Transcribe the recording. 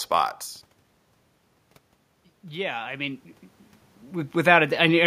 spots. Yeah. I mean, without a, are you